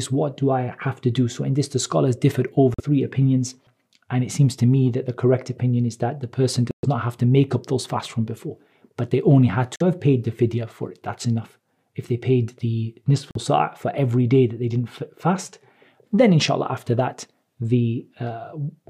what do I have to do? So, in this, the scholars differed over three opinions, and it seems to me that the correct opinion is that the person does not have to make up those fasts from before, but they only had to have paid the fidya for it. That's enough. If they paid the nisful sa' for every day that they didn't fast, then inshallah, after that, the uh,